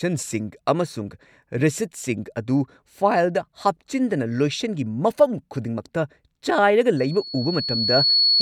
ꯇ꯭ꯔꯥꯟꯖꯦꯛꯁꯟꯁꯤꯡ ꯑꯃꯁꯨꯡ ꯔꯁꯤꯠꯁꯤꯡ ꯑꯗꯨ ꯐꯥꯏꯜꯗ ꯍꯥꯞꯆꯤꯟꯗꯅ ꯂꯣꯏꯁꯪꯒꯤ ꯃꯐꯝ ꯈꯨꯗꯤꯡꯃꯛꯇ ꯆꯥꯏꯔꯒ ꯂꯩꯕ ꯎꯕ ꯃꯇꯝꯗ